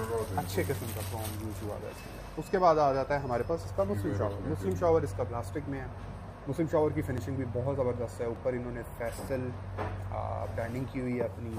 ही अच्छे किस्म का फॉर्म यूज़ हुआ है इसमें उसके बाद आ जाता है हमारे पास इसका मुस्लिम शावर मुस्लिम शावर इसका प्लास्टिक में है मुस्लिम शावर की फिनिशिंग भी बहुत ज़बरदस्त है ऊपर इन्होंने फैसल ब्रांडिंग की हुई है अपनी